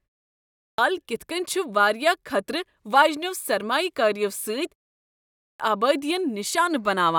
درٛال کتھ کٔنۍ چھ وارِیاہ خطرٕ واجنٮ۪و سرمایہ کٲریو سۭتۍ آبٲدین نِشانہٕ بناوان۔